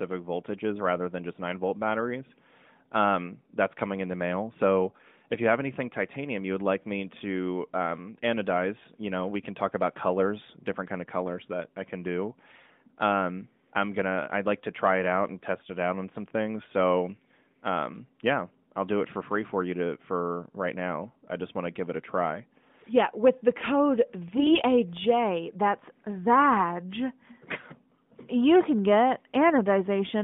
voltages rather than just nine volt batteries. Um, that's coming in the mail. So if you have anything titanium you would like me to um, anodize, you know, we can talk about colors, different kind of colors that I can do. Um, I'm gonna, I'd like to try it out and test it out on some things. So, um, yeah, I'll do it for free for you to for right now. I just want to give it a try. Yeah, with the code VAJ, that's VAJ, you can get anodization